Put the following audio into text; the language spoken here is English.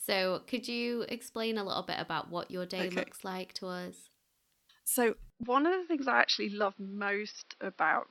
So, could you explain a little bit about what your day okay. looks like to us? So, one of the things I actually love most about